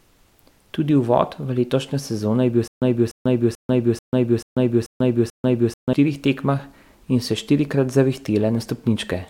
Tudi uvod v letošnjo sezono je bil štirih tekmah in se štirikrat zavihtela na stopničke.